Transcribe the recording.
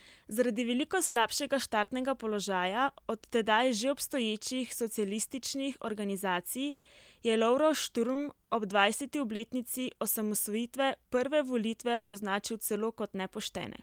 Zaradi veliko slabšega štartnega položaja od tedaj že obstoječih socialističnih organizacij je Lovro Šturm ob dvajseti obletnici osamosvojitve prve volitve označil celo kot nepoštene.